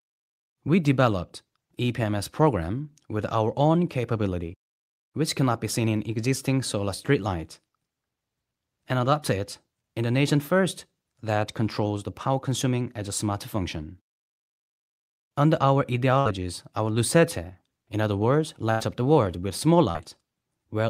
We developed EPMS program with our own capability, which cannot be seen in existing solar streetlight, and adopted in the nation first that controls the power consuming as a smart function. Under our ideologies, our lucete, in other words, light up the world with small light, where